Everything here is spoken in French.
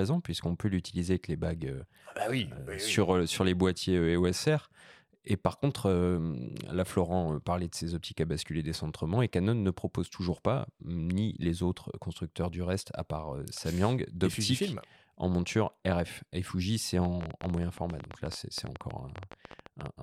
présent, puisqu'on peut l'utiliser avec les bagues ah bah oui, Sur, sur les boîtiers EOSR. E et par contre, euh, la Florent euh, parlait de ses optiques à basculer décentrement et Canon ne propose toujours pas, mm, ni les autres constructeurs du reste, à part euh, Samyang, d'optiques en monture RF. Et Fuji, c'est en, moyen format. Donc là, c'est encore